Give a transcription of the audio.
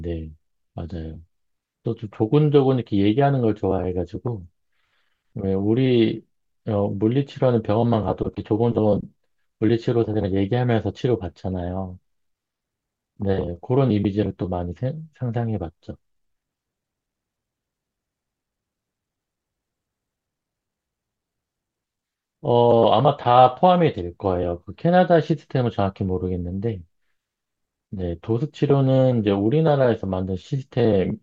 맞아요. 또 조- 조곤조곤 이렇게 얘기하는 걸 좋아해가지고, 왜 우리 어, 물리치료하는 병원만 가도 이렇게 조곤조곤 물리치료사들이랑 얘기하면서 치료받잖아요. 네, 그런 이미지를 또 많이 세- 상상해봤죠. 어, 아마 다 포함이 될 거예요. 그 캐나다 시스템은 정확히 모르겠는데 네, 도수치료는 이제 우리나라에서 만든 시스템일